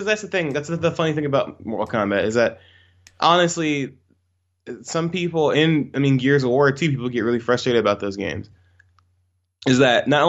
that's the thing. That's the, the funny thing about Mortal Kombat is that honestly, some people in I mean Gears of War two people get really frustrated about those games. Is that not